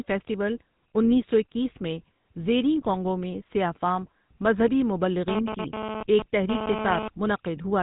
festival انیس سو اکیس میں زیریں کانگو میں سیاہ فام مذہبی مبلغین کی ایک تحریک کے ساتھ منعقد ہوا